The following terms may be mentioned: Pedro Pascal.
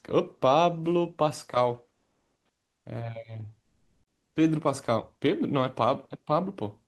Ô, Pablo Pascal. É, Pedro Pascal. Pedro? Não, é Pablo, é Pablo, pô.